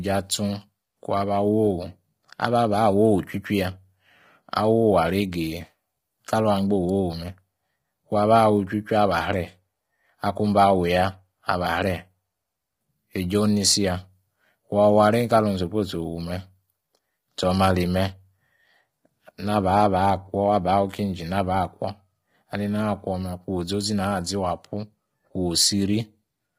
atchan wh, aba ba 'wowy awowy aregei angba owowu mé. ku aka wupi pi aba Sre; kun ba wu yang aba sre, Echeong inisiya. Akunawa re kalun sopos own me, zo ne ali ne, na babd kwo, na bawu kingine aba kwoo alena 'ba kwo me; akun ozozi haa'ba zi, wa pu; wcun osiri,